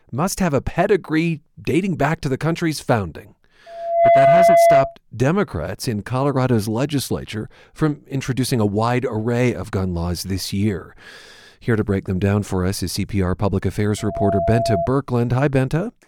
must have a pedigree dating back to the country's founding. But that hasn't stopped Democrats in Colorado's legislature from introducing a wide array of gun laws this year. Here to break them down for us is CPR public affairs reporter Bente Birkeland. Hi, Bente.